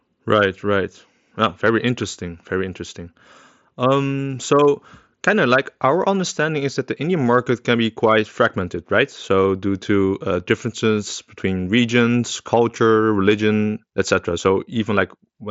Right, right. Ah, very interesting. Very interesting. Um, so kind of like our understanding is that the Indian market can be quite fragmented, right? So due to uh, differences between regions, culture, religion, etc. So even like